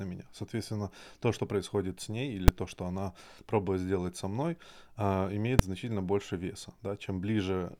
на меня. Соответственно, то, что происходит с ней или то, что она пробует сделать со мной, а, имеет значительно больше веса, да, чем ближе